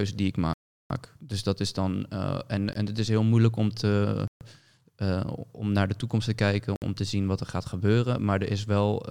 keuze die ik maak. Dus dat is dan. Eh, en, en het is heel moeilijk om, te, om naar de toekomst te kijken, om te zien wat er gaat gebeuren. Maar er is wel